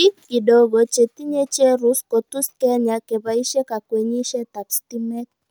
piik gidogo chetinye cherus kotus kenya kebaishe kakwenyishet ap stimet